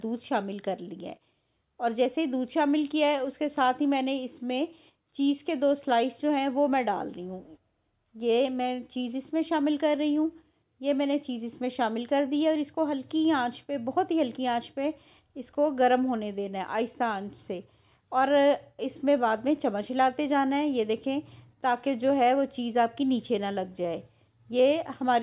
दूध शामिल कर लिया है और जैसे ही दूध शामिल किया है उसके साथ ही मैंने इसमें चीज़ के दो स्लाइस जो हैं वो मैं डाल रही हूँ ये मैं चीज़ इसमें शामिल कर रही हूँ ये मैंने चीज़ इसमें शामिल कर दी है और इसको हल्की आँच पर बहुत ही हल्की आँच पर इसको गर्म होने देना है आहिस्ता आँच से और इसमें बाद में चम्मच हिलाते जाना है ये देखें ताकि जो है वो चीज़ आपकी नीचे ना लग जाए ये हमारी